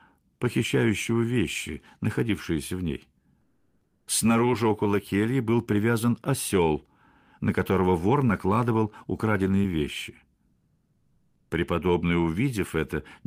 похищающего вещи, находившиеся в ней. Снаружи около кельи был привязан осел, на которого вор накладывал украденные вещи. Преподобный, увидев это,